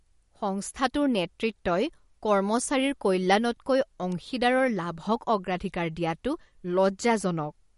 সংস্থাটোৰ নেতৃত্বই কৰ্মচাৰীৰ কল্যাণতকৈ অংশীদাৰৰ লাভক অগ্ৰাধিকাৰ দিয়াটো লজ্জাজনক।